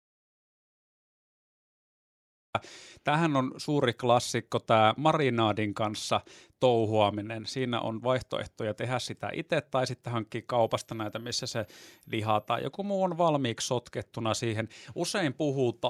tähän on suuri klassikko tämä marinaadin kanssa touhuaminen. Siinä on vaihtoehtoja tehdä sitä itse tai sitten hankkia kaupasta näitä, missä se liha tai joku muu on valmiiksi sotkettuna siihen. Usein puhutaan,